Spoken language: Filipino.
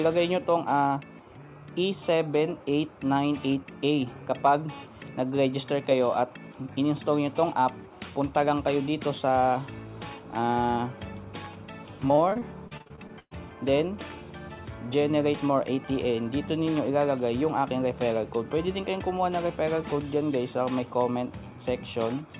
ilagay nyo tong uh, e 7898 a kapag nag-register kayo at in-install nyo tong app punta gang kayo dito sa uh, more then generate more ATN dito ninyo ilalagay yung aking referral code pwede din kayong kumuha ng referral code dyan guys sa may comment section